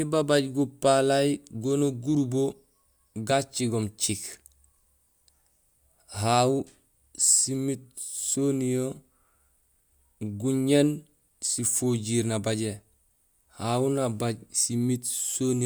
Nibabay gupalay goniyee gurubo ga cigoom ciik, hahu simiit soniyee guñéén sifojiir nabajé, ahu nabaaj simiit soniyee